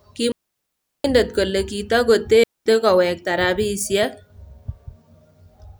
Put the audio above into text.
Kimwaa kandoindet kole kitakoteete koweekta rabisieek